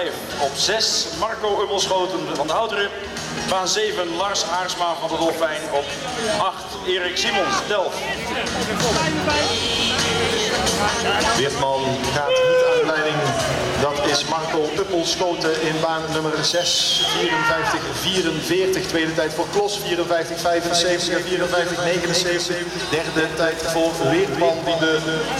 Op 6 Marco Ubbelschoten van de Houteren. Baan 7 Lars Aarsma van de Dolfijn. Op 8 Erik Simons, Delft. Weertman gaat is Marco Puppel schoten in baan nummer 6. 54-44. Tweede tijd voor Klos. 54-75 en 54-79. Derde tijd voor Weertman die de